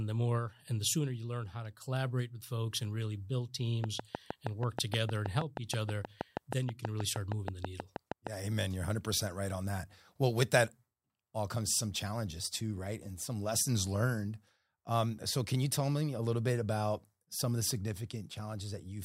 the more and the sooner you learn how to collaborate with folks and really build teams and work together and help each other, then you can really start moving the needle. Yeah, amen. You're 100% right on that. Well, with that all comes some challenges too, right? And some lessons learned. Um, so, can you tell me a little bit about some of the significant challenges that you